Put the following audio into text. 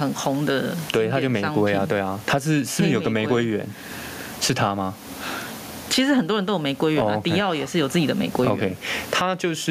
很红的。对，它就玫瑰啊，对啊，它是是不是有个玫瑰园？是它吗？其实很多人都有玫瑰园啊。迪奥也是有自己的玫瑰园。OK，它就是